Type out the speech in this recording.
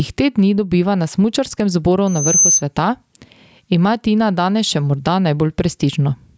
jih te dni dobiva na smučarskem zboru na vrhu sveta, ima Tina danes še morda najbolj prestižno.